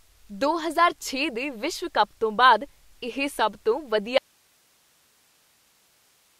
ਦੋ ਹਜ਼ਾਰ ਛੇ ਦੇ ਵਿਸ਼ਵ ਕੱਪ ਤੋਂ ਬਾਅਦ ਇਹ ਸਭ ਤੋਂ ਵਧੀਆ